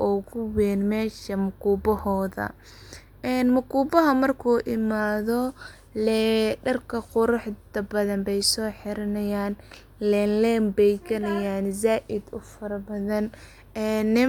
ugu weyn mesha oo mukubahoda. Mukubaha marku imado dharka quruxda badan ay so hiranayan leen leen bey galayan